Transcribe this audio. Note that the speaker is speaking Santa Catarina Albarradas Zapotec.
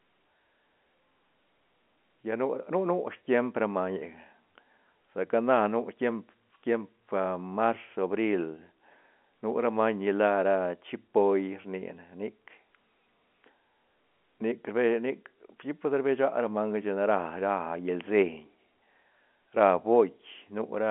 lla nu, nu- nu tiemp ra mañega sa ca na nu tiemp- tiemp ah marzo abril nu ra maiñ ni la ra chipoui rni ne nic- nic rbe nic chipasa rbesha ra manga china ra- ra llalseiñ ra boit nura